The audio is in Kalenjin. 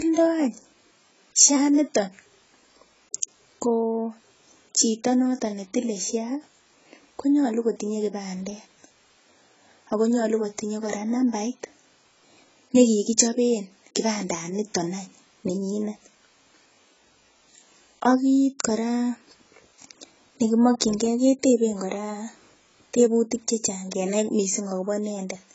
kitildoi anyun sha niton ko chito noton netilei sha konyolu kotinyei kipandet ako nyolu kotinyei kora nambait nekikichopen kipanda niton an nenyinet akiipu kora nekimokchingei tebutik chechang kenai mising akobo inendet